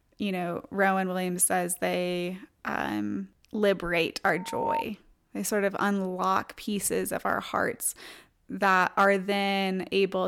you know, Rowan Williams says they um, liberate our joy. They sort of unlock pieces of our hearts that are then able